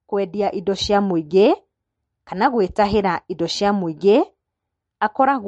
kwendia indo cia mũingĩ, kana gwĩtahĩra indo cia mũingĩ, akoragwo